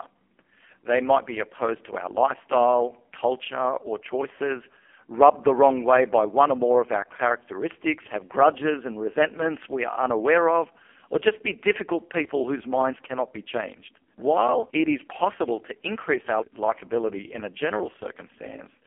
They might be opposed to our lifestyle, culture, or choices, rubbed the wrong way by one or more of our characteristics, have grudges and resentments we are unaware of, or just be difficult people whose minds cannot be changed. While it is possible to increase our likability in a general circumstance,